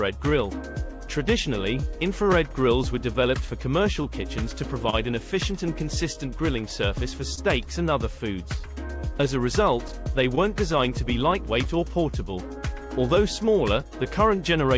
grill. Traditionally, infrared grills were developed for commercial kitchens to provide an efficient and consistent grilling surface for steaks and other foods. As a result, they weren't designed to be lightweight or portable. Although smaller, the current generation